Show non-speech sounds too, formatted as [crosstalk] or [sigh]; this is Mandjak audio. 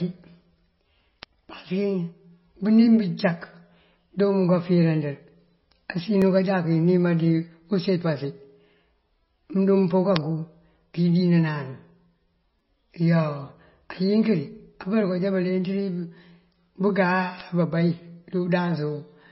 Pasëkin bënim bëcak doon buŋ kafíirandër [noise] asínu kajáku inima dí use pase mëndu mpokanku ku dinaţun iyoo. Ayinkiri abaruka já baleenţi bëgá aá bayi dí udansu